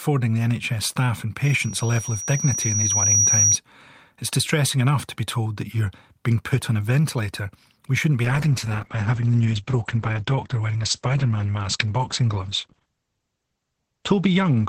affording the NHS staff and patients a level of dignity in these worrying times. It's distressing enough to be told that you're being put on a ventilator. We shouldn't be adding to that by having the news broken by a doctor wearing a Spider Man mask and boxing gloves. Toby Young